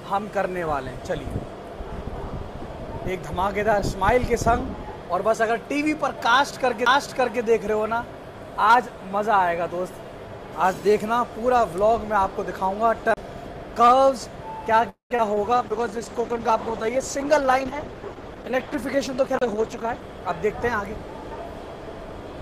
हम करने वाले हैं चलिए एक धमाकेदार स्माइल के संग और बस अगर टीवी पर कास्ट करके देख रहे हो ना आज मज़ा आएगा दोस्त आज देखना पूरा व्लॉग मैं आपको दिखाऊंगा कर्व्स क्या क्या होगा बिकॉज इस कोकन का आपको बताइए सिंगल लाइन है इलेक्ट्रिफिकेशन तो खैर से हो चुका है अब देखते हैं आगे